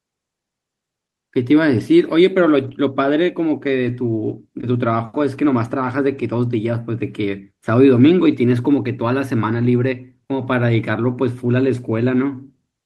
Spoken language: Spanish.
¿Qué te iba a decir? Oye, pero lo, lo padre como que de tu, de tu trabajo es que nomás trabajas de que dos días, pues de que sábado y domingo y tienes como que toda la semana libre como para dedicarlo pues full a la escuela, ¿no?